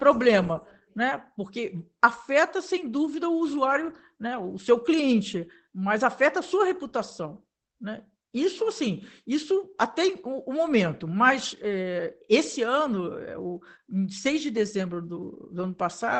problema, né? Porque afeta sem dúvida o usuário, né? O seu cliente, mas afeta a sua reputação, né? Isso, assim, isso até o, momento, mas é, esse ano, é, o, em 6 de dezembro do, do, ano passado,